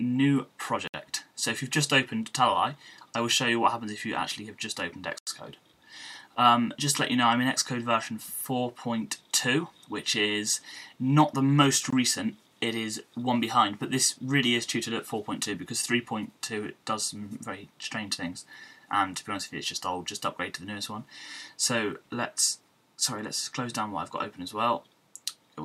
New Project. So if you've just opened Talai, I will show you what happens if you actually have just opened Xcode. Um, just to let you know, I'm in Xcode version 4.2, which is not the most recent, it is one behind, but this really is tutored at 4.2 because 3.2 it does some very strange things. And to be honest with you, it's just I'll just upgrade to the newest one. So let's, sorry, let's close down what I've got open as well. Go